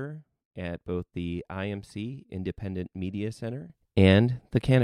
at both the IMC Independent Media Center and the Canopy